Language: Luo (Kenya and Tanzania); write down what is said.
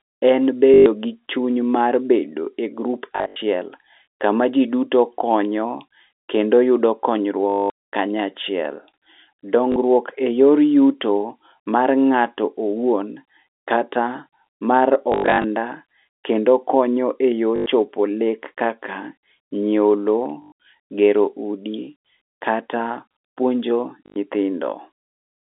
en bedo gi chuny mar bedo e grup achiel kama ji duto konyo kendo yudo konyruok kanyachiel. Dongruok e yor yuto mar ng'ato owuon kata mar oganda kendo konyo eyor chopo lek kaka nyiewo lo, gero udi kata puonjo nyithindo.